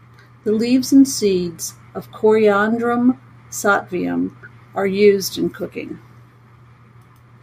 The leaves and seeds of "Coriandrum sativum" are used in cooking.